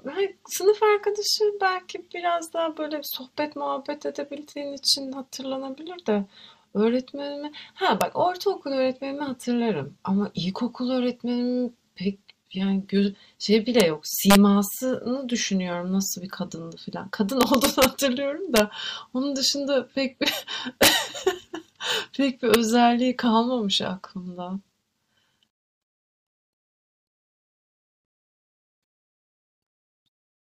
hani, sınıf arkadaşı belki biraz daha böyle sohbet muhabbet edebildiğin için hatırlanabilir de öğretmenimi Ha, bak ortaokul öğretmenimi hatırlarım ama ilkokul öğretmenimin pek yani göz şey bile yok, simasını düşünüyorum nasıl bir kadındı filan. Kadın olduğunu hatırlıyorum da onun dışında pek bir pek bir özelliği kalmamış aklımda.